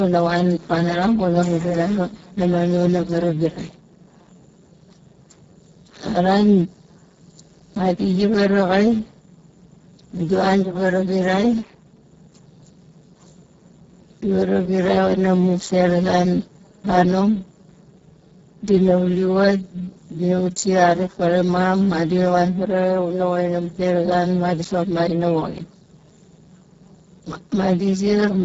wana wan panaran kuna la non i wana varavirai a ran madi zi vaaraxai di wan di varavirai di varavirai wana mun zera zan fanong dina wuli wat dina wat siar xarik faraxai mam madina wan kare xuna woxinang amu zera zan madi soxot madina woxin madi ziar